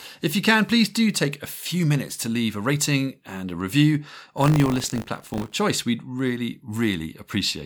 If you can, please do take a few minutes to leave a rating and a review on your listening platform of choice. We'd really, really appreciate